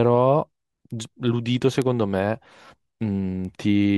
però gi- l'udito, secondo me mm,